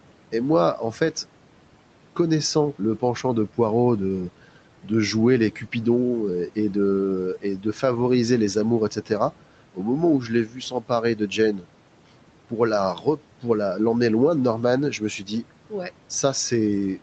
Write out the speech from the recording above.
Et moi, en fait, connaissant le penchant de Poirot de de jouer les cupidons et de et de favoriser les amours etc au moment où je l'ai vu s'emparer de Jane pour la re, pour la l'emmener loin de Norman je me suis dit ouais ça c'est